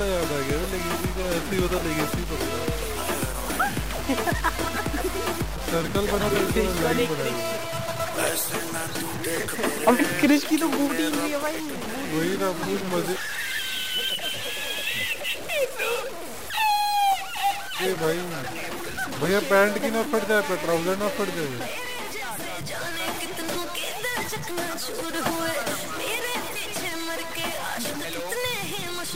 याद आ गया लेकिन का ऐसे ही होता लेगेसी तो सर्कल बना तो लाइन बनाई अब क्रिश की तो बूटी ही है भाई वही ना पूछ मजे ए भाई भैया पैंट की ना फट जाए पर ट्राउजर ना फट जाए जाने कितनों के दर्शक चूर हुए मेरे पीछे मर के आशिक कितने ही